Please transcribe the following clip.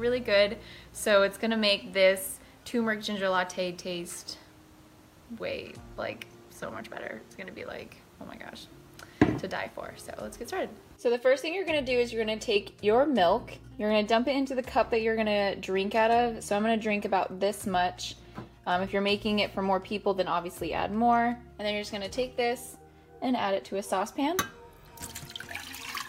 really good. So it's gonna make this turmeric ginger latte taste way like so much better. It's gonna be like, oh my gosh, to die for. So let's get started. So the first thing you're gonna do is you're gonna take your milk, you're gonna dump it into the cup that you're gonna drink out of. So I'm gonna drink about this much. Um, if you're making it for more people, then obviously add more. And then you're just gonna take this and add it to a saucepan.